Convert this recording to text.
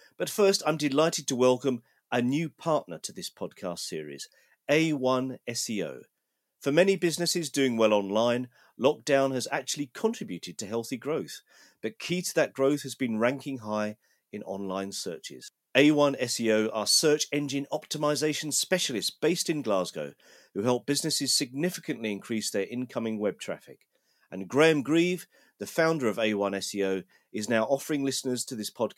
But first, I'm delighted to welcome a new partner to this podcast series a1 SEO. For many businesses doing well online, lockdown has actually contributed to healthy growth, but key to that growth has been ranking high in online searches. A1 SEO are search engine optimization specialists based in Glasgow who help businesses significantly increase their incoming web traffic. And Graham Grieve, the founder of A1 SEO, is now offering listeners to this